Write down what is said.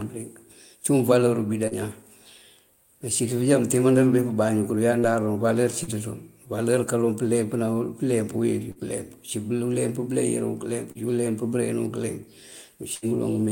bëliŋ cúun waloor ubida ñaan. Cíiţ pëjá mëntimandër bí pëbáañu karu yandáaruŋ waloor cíiţ ţul. waloor kaloŋ pëleepëna wul pëleemp wí pëleemp cíwuleemp bëlayíiru këleemp, ciwuleemp bëreenú këleemp, ucí uloŋ